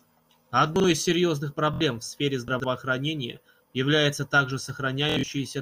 Одной из серьезных проблем в сфере здравоохранения является также сохраняющееся